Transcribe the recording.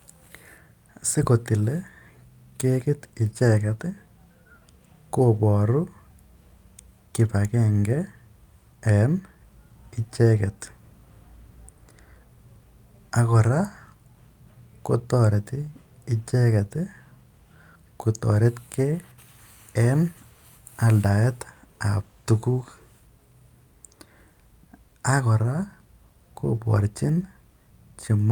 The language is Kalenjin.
Sikotile kekit icheket koboru kibakenge en icheket ak kora kotoreti icheket kotortke en aldaetab tukuk ak kora koborchin